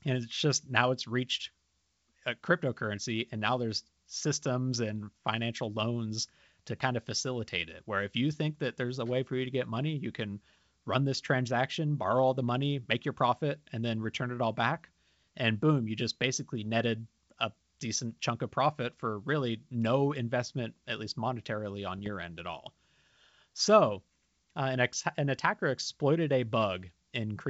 and it's just now it's reached a cryptocurrency and now there's systems and financial loans to kind of facilitate it where if you think that there's a way for you to get money you can run this transaction borrow all the money make your profit and then return it all back and boom you just basically netted a decent chunk of profit for really no investment at least monetarily on your end at all so uh, an, ex- an attacker exploited a bug in